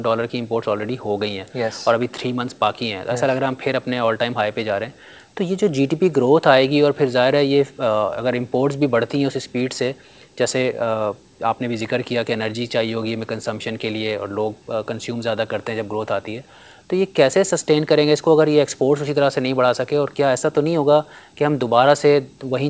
Dollar की imports already हो गई हैं yes. और अभी थ्री मंथ्स बाकी हैं ऐसा yes. लग रहा है हम फिर अपने ऑल टाइम हाई पे जा रहे हैं तो ये जो जीडीपी ग्रोथ आएगी और फिर ज़ाहिर है ये अगर इम्पोर्ट्स भी बढ़ती हैं उस स्पीड से जैसे आपने भी जिक्र किया कि एनर्जी चाहिए होगी हमें कंजम्पशन के लिए और लोग कंज्यूम ज़्यादा करते हैं जब ग्रोथ आती है तो ये कैसे सस्टेन करेंगे इसको अगर ये एक्सपोर्ट्स उसी तरह से नहीं बढ़ा सके और क्या ऐसा तो नहीं होगा कि हम दोबारा से वहीं